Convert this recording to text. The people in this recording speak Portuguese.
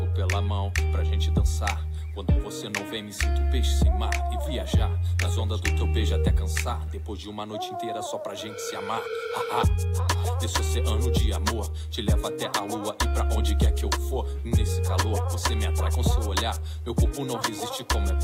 pela mão pra gente dançar. Quando você não vem, me sinto peixe sem mar e viajar. Nas ondas do teu beijo até cansar. Depois de uma noite inteira só pra gente se amar. Ha, Esse oceano de amor te leva até a lua e pra onde quer que eu for. Nesse calor, você me atrai com seu olhar. Meu corpo não resiste, como é bom